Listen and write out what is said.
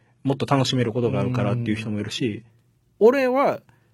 もっと楽しめることがあるからっていう人もいるし、俺は